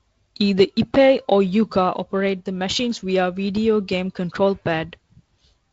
Either Ippei or Yuka operate the machines via videogame control pad.